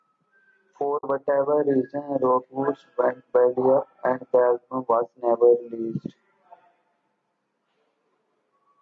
For whatever reason Rockwoodz went belly up and the album was never released.